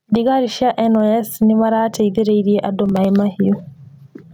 Thigari cia NYS nĩmarateithirie andũ Maaĩ Mahiũ